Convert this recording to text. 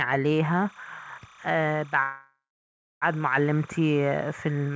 عليها ايه بعد معلمتي في المدرسة